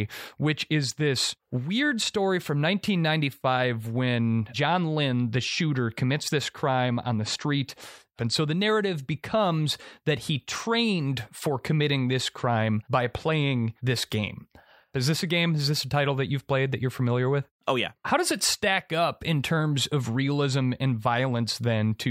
which is this weird story from 1995 when John Lynn, the shooter, commits this crime on the street. And so the narrative becomes that he trained for committing this crime by playing this game. Is this a game? Is this a title that you've played that you're familiar with? Oh yeah. How does it stack up in terms of realism and violence then